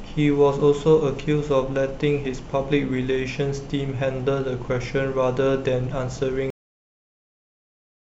he was also accused of letting his public relations team handle the questions rather than answering